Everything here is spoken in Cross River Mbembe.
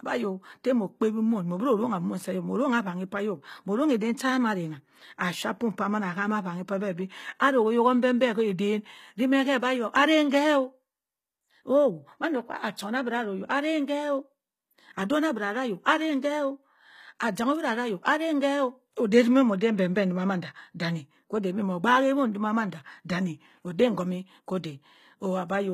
Abi ayo ta mo kpawi ownn modira arrong ownn sa monronng abanni pa ayok moronng cha amma ananng ephypum paman bẹ hami avanni pabẹ ara oyok epenper ka aden rima ke bi ayi aran kẹ-o adon a bira ara ayok arrang ke-o oda epenper mandu dani ko da bi buaki awon doma manda dani adagumi koda abi